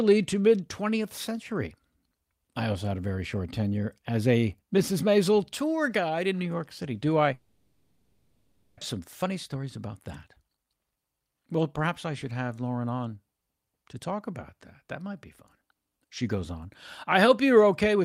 early to mid 20th century. I also had a very short tenure as a Mrs. Maisel tour guide in New York City. Do I some funny stories about that? Well, perhaps I should have Lauren on to talk about that. That might be fun she goes on. I hope you're okay with